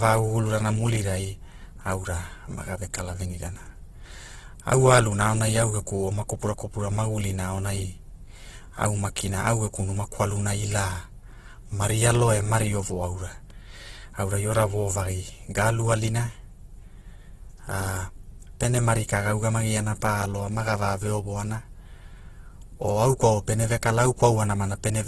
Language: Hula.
va gugulurana mulirai, aura maga ve kalavenirana, au a aluna aonai au geku oma kopura kopura magulina aonai, au makina au geku numa kwalna ila, mari alo e mari ovo aura, aurai ora vovagi, ga alualina, a- pene mari ka ga ugamagiana pa aloa maga ve veovona, o au kwaua pene ve kala au kwauana pene